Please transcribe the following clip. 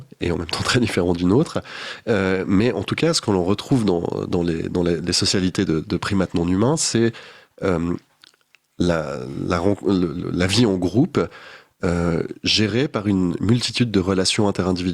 et en même temps très différent d'une autre. Euh, mais en tout cas, ce que l'on retrouve dans, les, dans les, socialités de, primates non humains, c'est la, la, vie en groupe. gérée par une multitude de relations interindividuelles